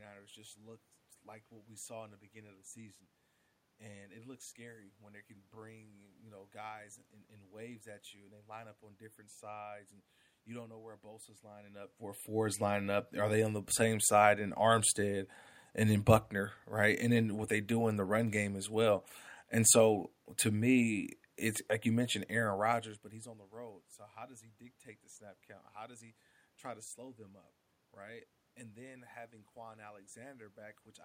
49ers just looks like what we saw in the beginning of the season and it looks scary when they can bring you know guys in, in, waves at you and they line up on different sides and you don't know where Bosa's lining up, where Ford's lining up. Are they on the same side in Armstead and in Buckner, right? And then what they do in the run game as well. And so to me, it's like you mentioned Aaron Rodgers, but he's on the road. So how does he dictate the snap count? How does he try to slow them up, right? and then having Kwon Alexander back, which I